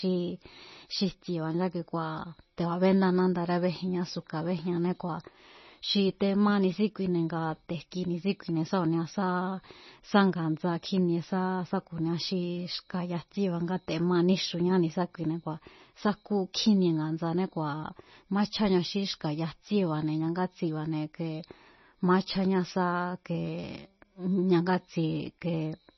xí xi jtsieba̱ ni̱sákui kua̱ te̱ku̱a̱ béndáa nándará béjian ázuká béjinñané kua̱ xi te̱ ma ni̱síkuine̱ ngaa̱ te̱ jki ni̱síkuine̱ sá ku̱nia sá sá nga̱ndsaa kjínie sá sá ku̱nia xi xka̱ ya jtsíéba̱ nga te̱ma níxuñá ni̱sá kuine̱ kua̱ sá jku kjínie nga̱ndsaané kua̱ maáchjáña xí xka̱ yajtsíéba̱ne̱ ñangátsiba̱ne̱ kee maáchjáñá sá sá kee tsi̱e̱ kee.